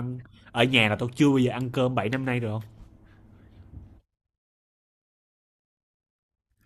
ăn. Ở nhà là tôi chưa bao giờ ăn cơm 7 năm nay rồi không?